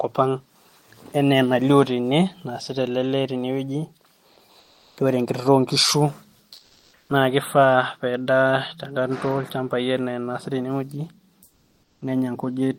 tenkop ang', enaa enalio tene naasita ele lee tenewueji, ore enkirrirra onkishu, na kifaa pedaa tekando ilchambai enaa enaasita enewueji, nenya nkujit